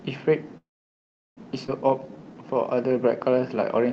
if red is opt for other bright colours like orange